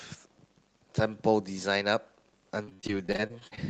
temple design up until then